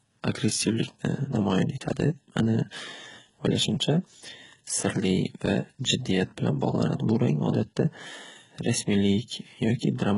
agressivlikni namoyon etadi mani o'ylashimcha sirli va jiddiyat bilan bog'lanadi bu rang odatda rasmiylik yoki